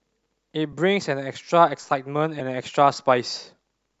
it brings an extra excitement and an extra spice